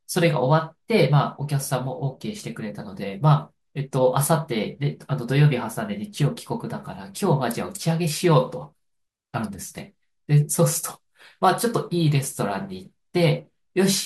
それが終わって、まあ、お客さんも OK してくれたので、まあ、えっと、あさって、で、あの、土曜日挟んで日曜帰国だから、今日はじゃあ打ち上げしようと。あるんですね。で、そうすると、まあちょっといいレストランに行って、よし